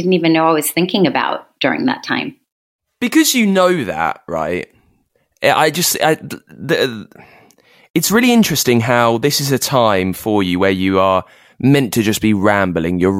didn't even know I was thinking about during that time. Because you know that, right? I just, I, the, it's really interesting how this is a time for you where you are meant to just be rambling. You're